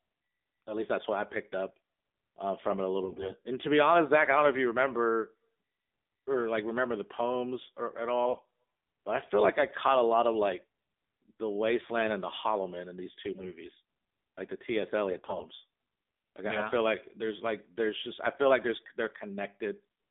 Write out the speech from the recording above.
at least that's what I picked up uh, from it a little bit. And to be honest, Zach, I don't know if you remember or like remember the poems or, at all, but I feel like I caught a lot of like the Wasteland and the Hollow Man in these two movies, like the T.S. Eliot poems. Like yeah. I feel like there's like there's just I feel like there's they're connected